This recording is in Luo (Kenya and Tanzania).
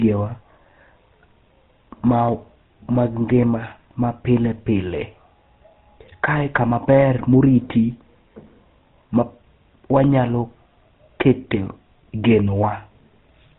gigewa, mag ngima mapile pile, kae kamaber moriti ma wanyalo kete genowa .